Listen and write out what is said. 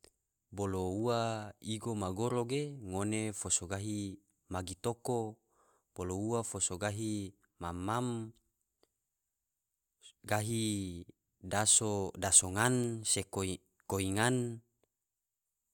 bolo ua igo ma goro ge ngone fo so gahi magi toko, bolo fo so gahi mam-mam, gahi daso ngan se koi ngan